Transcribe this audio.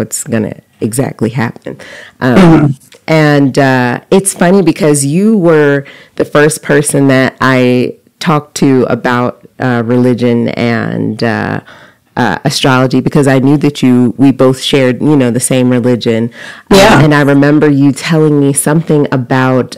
what's going to exactly happen. Um, mm-hmm. And uh, it's funny because you were the first person that I talked to about uh, religion and uh, uh astrology because I knew that you we both shared you know the same religion. Uh, yeah, and I remember you telling me something about